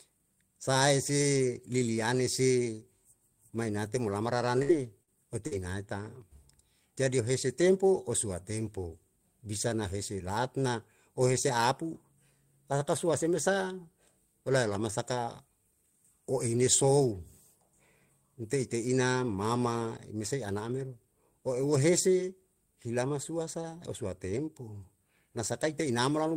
Sahae si ye liane se mae nate mo lama rarane o te'i nae ta'm, jadi huese tempo osua tempo bisa na huese latna oese apu arata sua se me sa olae lama saka o ei ne sou u te'i te'i na mama me sei ana' meru o eu o hese hilama sua sa osua tempo nasa kai tei nama